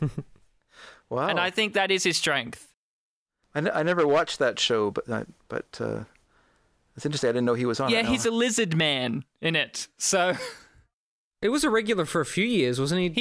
wow. And I think that is his strength. I, n- I never watched that show but I, but uh, it's interesting. I didn't know he was on. Yeah, it, he's no. a lizard man in it. So it was a regular for a few years, wasn't he? He's